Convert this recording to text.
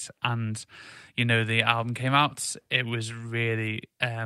and you know the album came out it was really um